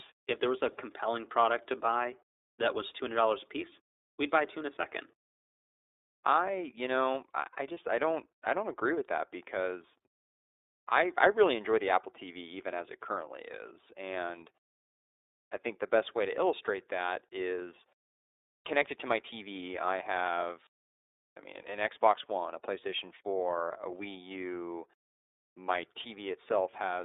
If there was a compelling product to buy that was $200 a piece, we'd buy two in a second. I, you know, I just I don't I don't agree with that because I I really enjoy the Apple TV even as it currently is and I think the best way to illustrate that is connected to my TV, I have I mean, an, Xbox One, a PlayStation 4, a Wii U, my TV itself has